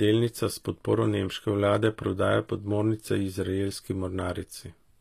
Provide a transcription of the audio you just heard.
ladjedelnica s podporo nemške vlade prodaja podmornice izraelski mornarici.